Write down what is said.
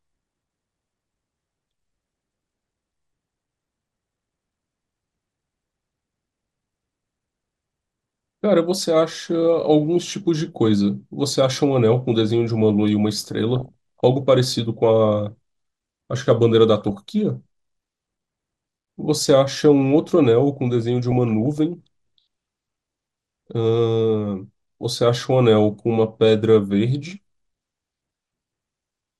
Cara, você acha alguns tipos de coisa. Você acha um anel com desenho de uma lua e uma estrela, algo parecido com a, acho que a bandeira da Turquia. Você acha um outro anel com desenho de uma nuvem. Ahn, você acha um anel com uma pedra verde